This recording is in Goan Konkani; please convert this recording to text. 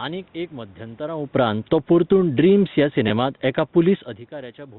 आनीक एक मध्यंतरा उपरांत तो परतून ड्रीम्स ह्या सिनेमांत एका पुलीस अधिकाऱ्याच्या